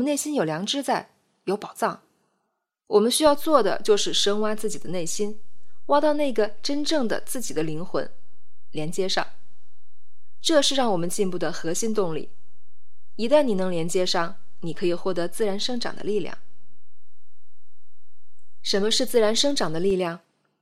内心有良知在。有宝藏，我们需要做的就是深挖自己的内心，挖到那个真正的自己的灵魂，连接上。这是让我们进步的核心动力。一旦你能连接上，你可以获得自然生长的力量。什么是自然生长的力量？